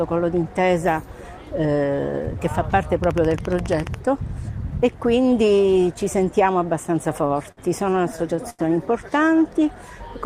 protocollo d'intesa eh, che fa parte proprio del progetto e quindi ci sentiamo abbastanza forti. Sono associazioni importanti